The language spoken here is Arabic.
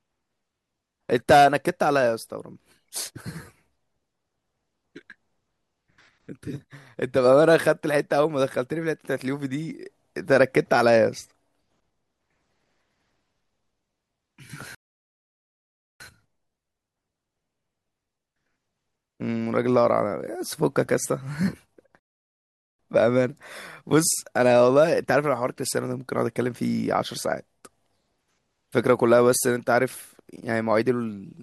انت نكدت عليا يا اسطى ورم. انت انت بامانه خدت الحته اول ما دخلتني في الحته بتاعت اليوفي دي انت نكدت عليا يا اسطى امم، راجل لا على بس فكك يا اسطى بأمانة بص انا والله انت عارف انا حوار كريستيانو ده ممكن اقعد اتكلم فيه عشر ساعات الفكرة كلها بس ان انت عارف يعني مواعيد الشغل